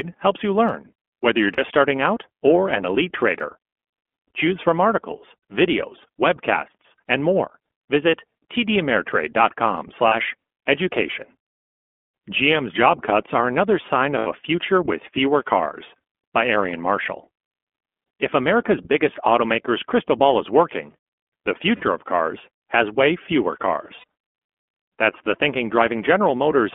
helps you learn, whether you're just starting out or an elite trader. Choose from articles, videos, webcasts, and more. Visit tdameritrade.com/education. GM's job cuts are another sign of a future with fewer cars by Aarian Marshall. If America's biggest automaker's crystal ball is working, the future of cars has way fewer cars. That's the thinking driving General Motors'